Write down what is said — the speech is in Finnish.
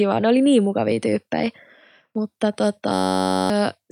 Ne oli niin mukavia tyyppejä. Mutta tota, se,